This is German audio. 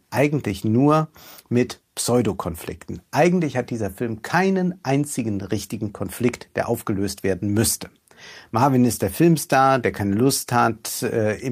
eigentlich nur mit Pseudokonflikten. Eigentlich hat dieser Film keinen einzigen richtigen Konflikt, der aufgelöst werden müsste. Marvin ist der Filmstar, der keine Lust hat, äh, immer